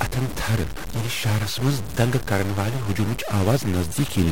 اتھن تھر ییٚلہ شہرس منٛز دنگہٕ کرن والِہ ہجومٕچ آواز نزدیک ینہ